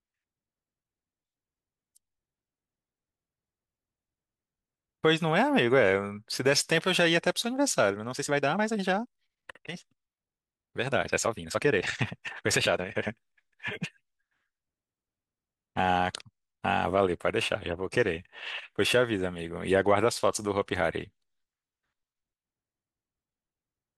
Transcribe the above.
Pois não é, amigo? É, se desse tempo eu já ia até pro seu aniversário. Eu Não sei se vai dar, mas a gente já. Quem- Verdade, é só vir, é só querer. Foi fechado, né? Ah, c- ah, valeu, pode deixar, já vou querer. Pois te aviso, amigo. E aguarda as fotos do Hopi Hari.